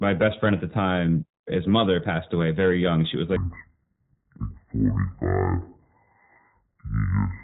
my best friend at the time, his mother passed away very young. She was like I think forty five. He just